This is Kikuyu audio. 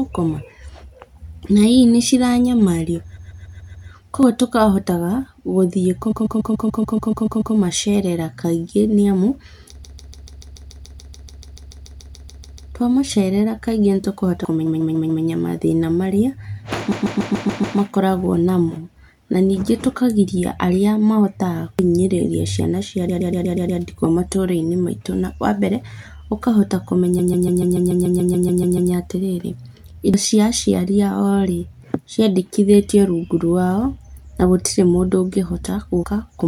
gũkoma, ĩ hihi nĩciranyamario. Kuoguo tũkahotaga gũthiĩ kũmacerera kaingĩ nĩamu, twamacerera kaingĩ nĩtũkũhota kũmenya mathĩna marĩa makoragwo namo. Na, ningĩ tũkagiria arĩa mahotaga kũhinyĩrĩria ciana cia ndigwa matũra-inĩ maitũ na wambere, ũkahota kũmenya atĩrĩrĩ, indo cia aciari ao-rĩ, ciandĩkithĩtio rungu rwao na gũtirĩ mũndũ ũngĩhota gũka